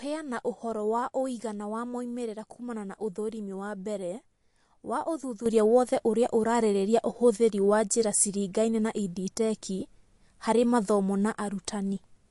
Kũheana ũhoro wa ũigana wa moimĩrĩra kumana na ũthũrĩmi wa mbere wa wa ũthuthuria wothe irĩa ciraarĩrĩria ũhũthĩri wa njĩra ciringaine na EdTech harĩ mathomo na arutani.